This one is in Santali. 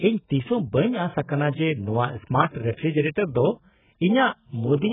ᱤᱧ ᱛᱤᱥᱦᱚᱸ ᱵᱟᱹᱧ ᱟᱸᱥ ᱟᱠᱟᱱᱟ ᱡᱮ ᱱᱚᱣᱟ ᱥᱢᱟᱨᱴ ᱨᱮᱯᱷᱨᱤᱡᱟᱨᱮᱴᱚᱨ ᱫᱚ ᱤᱧᱟᱹᱜ ᱢᱩᱫᱤᱭᱟᱜ